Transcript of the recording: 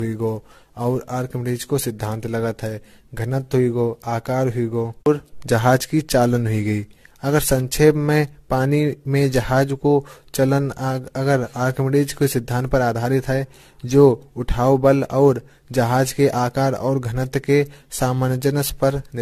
बल बुयांसी, घनत्व डेंसिटी, और जहाज के आकार का समंवय। पानी में जहाज का चलना आर्किमिडीज के सिद्धांत पर आधारित है। जो उठाव बल और जहाज के आकार और घनत्व के समंवय पर